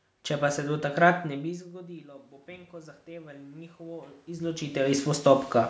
Če pa se do takrat ne bi zgodilo, bo Penko zahtevali njihovo izločitev iz postopka.